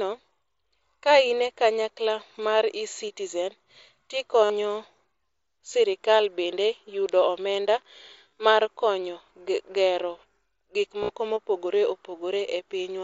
ka ine kanyakla mar Ecitizen to ikonyo serikal bende yudo omenda mar konyo gero gik moko ma opogore opogore e pinywa